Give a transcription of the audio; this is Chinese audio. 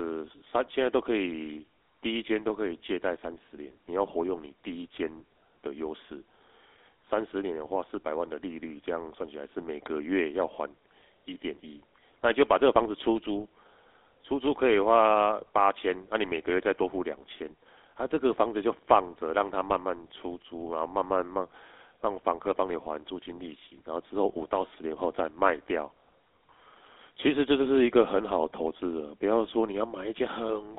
子，三现在都可以。第一间都可以借贷三十年，你要活用你第一间的优势。三十年的话，四百万的利率，这样算起来是每个月要还一点一。那你就把这个房子出租，出租可以花八千，那你每个月再多付两千，啊，这个房子就放着，让它慢慢出租，然后慢慢慢让房客帮你还租金利息，然后之后五到十年后再卖掉。其实这就是一个很好的投资的，不要说你要买一间很